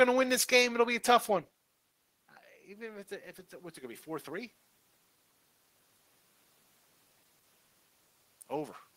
going to win this game. It'll be a tough one. Uh, even if it's, if it's what's it going to be, 4 3? Over.